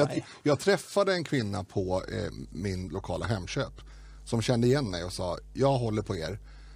jag, Sverige. Jag träffade en kvinna på eh, min lokala Hemköp som kände igen mig och sa, jag håller på er.